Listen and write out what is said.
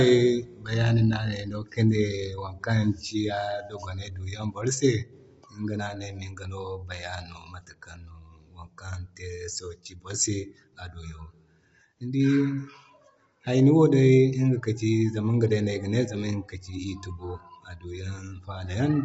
bayani no ane ayma te iga se wo kan kiya duu yaŋ gwanda sauki borose iŋga no a ne ayma ŋga no bayani mate kan wokan te sauki borose. Ni dii hayniwo ŋga ka ci zama ŋga no ayga ne zama ŋga ka ci iri tubo a duyan falayan